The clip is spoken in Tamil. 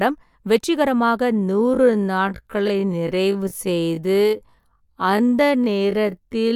வெற்றிகரமாக நூறு நாட்களை நிறைவு செய்து, அந்த நேரத்தில்